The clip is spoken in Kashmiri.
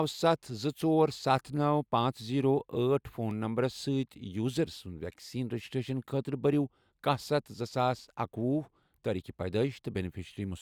ستھ، زٕ، ژۄر، ستھ، نو، پانژھ، زیرو، أٹھ فون نمبرٕ سۭتۍ یوزر سٕنٛز ویکسیٖن رجسٹریشن خٲطرٕ بٔرِو کاہ ستھ زٕساس اکۄہُ تٲریٖخ پیدٲئش تہٕ بینِفیشرِی